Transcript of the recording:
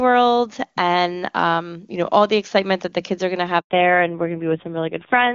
World and um, you know all the excitement that the kids are going to have there, and we're going to be with some really good friends,